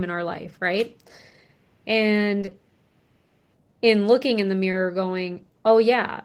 in our life right and in looking in the mirror going oh yeah